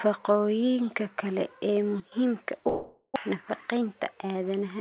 nafaqooyinka kale ee muhiimka nafaqeynta aadanaha.